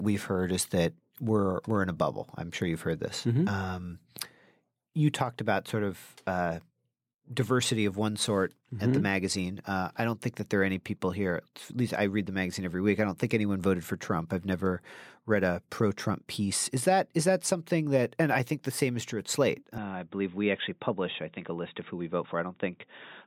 we've heard is that we're we're in a bubble. I'm sure you've heard this. Mm-hmm. Um, you talked about sort of uh, diversity of one sort mm-hmm. at the mm-hmm. magazine. Uh, I don't think that there are any people here. At least I read the magazine every week. I don't think anyone voted for Trump. I've never read a pro-Trump piece. Is that is that something that? And I think the same is true at Slate. Uh, I believe we actually publish. I think a list of who we vote for. I don't think